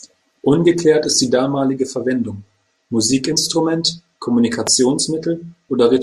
Ungeklärt ist die damalige Verwendung: Musikinstrument, Kommunikationsmittel oder